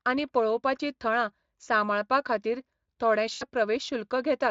आनी पळोवपाचीं थळां सांबाळपाखातीर थोडेंशें प्रवेश शुल्क घेतात.